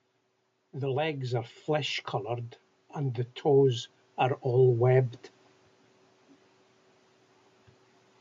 The legs are flesh-coloured and the toes are all webbed.